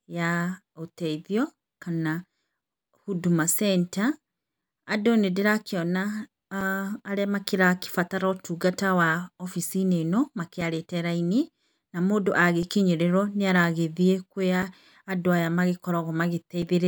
ya, ũteithio, kana huduma centa. Andũ nĩndĩrakĩona ah arĩa makĩrabatara ũtungata wa, obici ĩno makĩarĩte raini, na mũndũ agĩkinyĩrĩrwo nĩ aragĩthiĩ kũrĩa andũ aya makoragwo magĩteithĩrĩria,